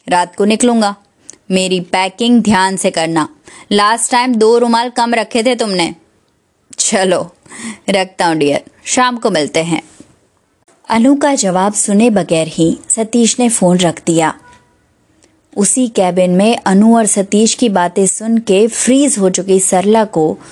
रात को निकलूँगा मेरी पैकिंग ध्यान से करना लास्ट टाइम दो रुमाल कम रखे थे तुमने चलो रखता हूँ डियर शाम को मिलते हैं अनु का जवाब सुने बगैर ही सतीश ने फ़ोन रख दिया उसी कैबिन में अनु और सतीश की बातें सुन के फ्रीज हो चुकी सरला को